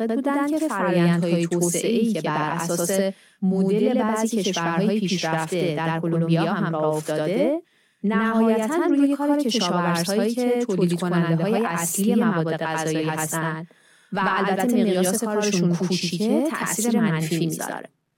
بودند که فرایندهای ای که بر اساس مدل بعضی کشورهای پیشرفته در کلمبیا هم راه افتاده، نهایتا روی کار کشاورزهایی که تولید کننده های اصلی مواد غذایی هستند و البته مقیاس کارشون کوچیکه تأثیر منفی میذاره.